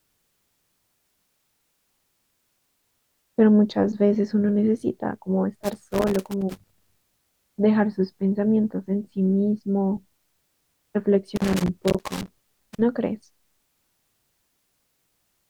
pero muchas veces uno necesita como estar solo, como dejar sus pensamientos en sí mismo, reflexionar un poco, ¿no crees?